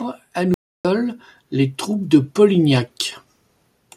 à nous seuls, les troupes de Polignac?